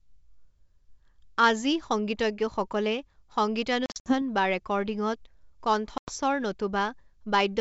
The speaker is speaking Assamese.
আজি, সংগীতজ্ঞসকলে সংগীতানুষ্ঠান বা ৰেকৰ্ডিঙত, কণ্ঠস্বৰ নতুবা